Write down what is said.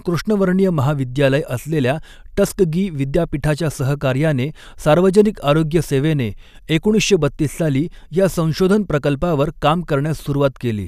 कृष्णवर्णीय महाविद्यालय असलेल्या टस्कगी विद्यापीठाच्या सहकार्याने सार्वजनिक आरोग्य सेवेने एकोणीसशे बत्तीस साली या संशोधन प्रकल्पावर काम करण्यास सुरुवात केली.